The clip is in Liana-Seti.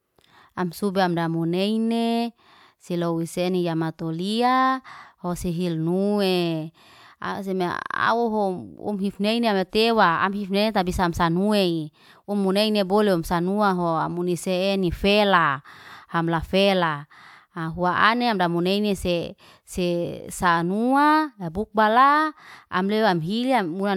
Am subam damunene silow seni ya matolia, hose hil nuwe. Aseme auhom hif neini awatewa, am hif metabisa samsanue. Hom munei bolom sanua ho, amunisehe ni fela, ham la fela. Ha hua anem amdamuneine se, se sanuaa, habukbala am leo am hilya munanam